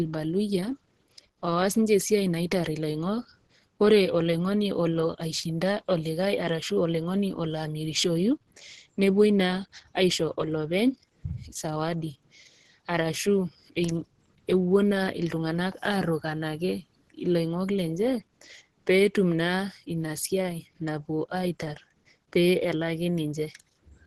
ilbaluyia, oas ninche esiai naitar iloing'ok, ore oloing'oni olo aishinda olikai arashu oloingoni olo amirishoi, newuoi naa aisho olopeny sawadi, arashu ewuo naa iltung'ana arukan ake iloing'ok lenye peetum naa Ina siai napuo aitar pee eleki ninche,